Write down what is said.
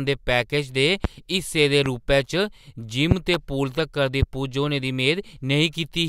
दे package दे हिस्से दे रूपै च जिम ते पूल तक्कर दी पुज्ज होने दी मेद नेईं कीती